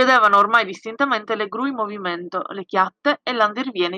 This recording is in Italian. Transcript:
vedevano ormai distintamente le gru in movimento, le chiatte e l'andirivieni